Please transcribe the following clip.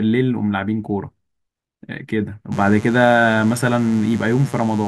بالليل نقوم لاعبين كورة آه، كده وبعد كده مثلا يبقى يوم في رمضان